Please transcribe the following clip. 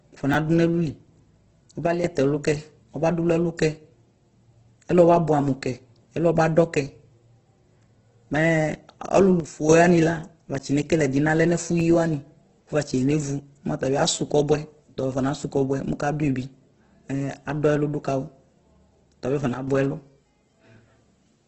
wʋfɔ nadʋ nɛlʋli ɔbaliɛtʋ ɛlʋkɛ ɔbadʋlʋ ɛlʋkɛ ɛlo ɔbabʋɛ amʋkɛ ɛlʋ ɔbadɔkɛ mɛ ɔlʋlʋfʋe wanila atsi nekele ɛdi nalɛ mʋ ɛfuyi wani watsi nevʋ mɛ ɔtabi asʋ kɔbʋɛ ɔta ɔfɔnasʋ kɔbʋɛ mʋkadvi bi ɛ adɔ ɛlʋdʋ kawʋ ɔtɔbi afɔnabʋɛ ɛlʋ.